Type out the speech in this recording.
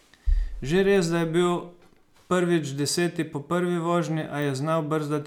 Že res, da je bil prvič deseti po prvi vožnji, a je znal brzdati